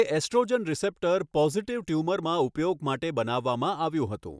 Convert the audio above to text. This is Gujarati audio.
એસ્ટ્રોજન રીસેપ્ટર પોઝિટિવ ટ્યુમરમાં ઉપયોગ માટે બનાવવામાં આવ્યું હતું.